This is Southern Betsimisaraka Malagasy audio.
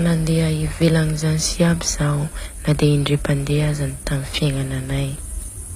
nandeha ivelagny zany si aby zao nade indrepandeha aza taminy fiegnana anay.